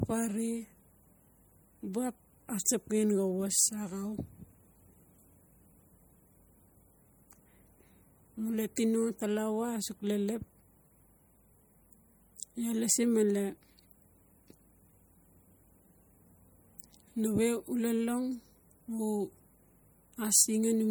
papare uba atsap ngen xa waas axau. Male tino talawa asuk lelep. Iaa lasi male nawe u lolong o asingen num